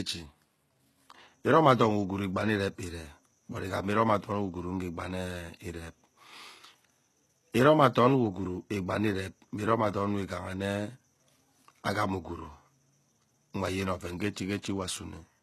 we ugwuru igbani irep iree But igham iromadomwe ugwuru igha gee irep iromadem we ugwuru igbeme irep irom adom we ighaha ye mme agham ugwuru nwe ayen oven gechigechi we asune